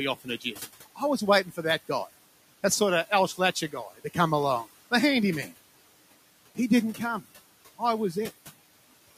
off in a jiff. I was waiting for that guy, that sort of Al Slatcher guy to come along, the handyman. He didn't come. I was it.